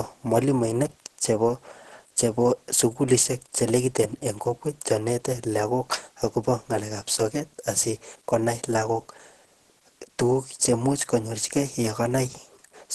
mwalimuinik chebo-chebo sukulishek che nekiten en kokwet cho nete akobo ngalek ap soket asikonai lagok tuguk chemuch konyorchikei yekanai